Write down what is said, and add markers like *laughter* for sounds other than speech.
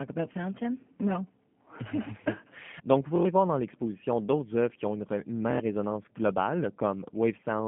talk about fountain? No. *laughs* Donc, vous pourrez dans l'exposition d'autres œuvres qui ont une, même résonance globale, comme Wave Sound